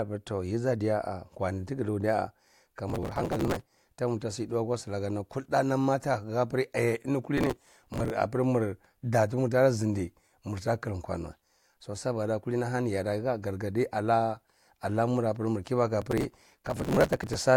tdi yiza diya-ah kwani tigi nu diya kamur kul hankal nimai tamur tasi duakwa silaka nam kulda nam ata hapir-eh eni kutini mur apir damur zindi yarta khil kwa ni wa so saboda haka kulini hani yarada hah gargadi ada abamur kibaku apiri kafan mwata khiti